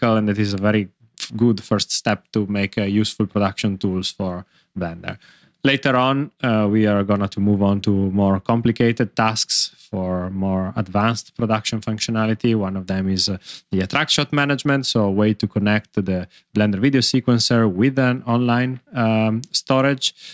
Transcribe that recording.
and it is a very good first step to make uh, useful production tools for Blender. Later on, uh, we are going to move on to more complicated tasks for more advanced production functionality. One of them is uh, the attract shot management, so a way to connect the Blender video sequencer with an online um, storage